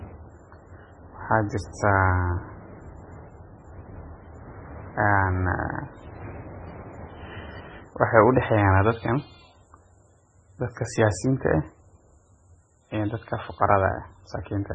waxa jirta ann waxay udaxeyan dadkan dadka siyasinta eh iyo dadka fuqarada eh masakinta